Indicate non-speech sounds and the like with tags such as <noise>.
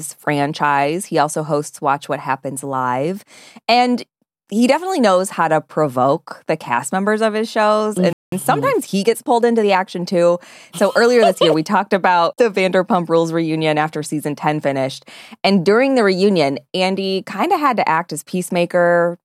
franchise. He also hosts Watch What Happens Live. And he definitely knows how to provoke the cast members of his shows. And mm-hmm. sometimes he gets pulled into the action too. So earlier this year, we <laughs> talked about the Vanderpump Rules reunion after season 10 finished. And during the reunion, Andy kind of had to act as peacemaker